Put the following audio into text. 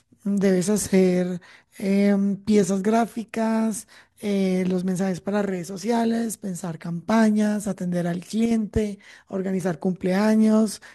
debes hacer em, piezas gráficas, eh, los mensajes para redes sociales, pensar campañas, atender al cliente, organizar cumpleaños,